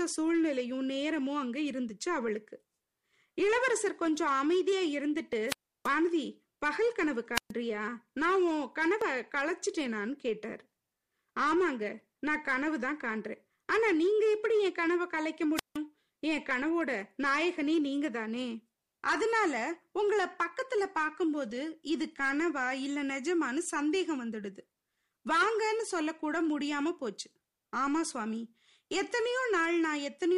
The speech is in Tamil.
சூழ்நிலையும் நேரமும் அங்க இருந்துச்சு அவளுக்கு இளவரசர் கொஞ்சம் அமைதியா இருந்துட்டு வானதி பகல் கனவு காண்றியா நான் உன் கனவை களைச்சிட்டேனான்னு கேட்டார் ஆமாங்க நான் கனவு தான் காண்றேன் ஆனா நீங்க எப்படி என் கனவை கலைக்க முடியும் என் கனவோட நாயகனே நீங்க தானே அதனால உங்களை பக்கத்துல பார்க்கும்போது இது கனவா இல்ல நிஜமானு சந்தேகம் வந்துடுது வாங்கன்னு சொல்லக்கூட முடியாம போச்சு ஆமா சுவாமி எத்தனையோ நாள் நான் எத்தனையோ